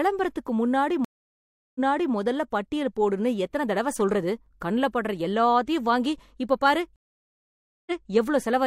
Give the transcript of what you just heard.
கெளம்புறதுக்கு முன்னாடி மொதல்ல பட்டியல் போடுன்னு எத்தனத் தடவ சொல்லுறது? கண்ணுல படுற எல்லாத்தையும் வாங்கி இப்போப் பாரு எவ்வளவு